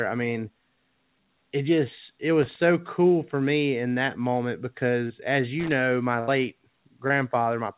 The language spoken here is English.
I mean, it just it was so cool for me in that moment because, as you know, my late grandfather, my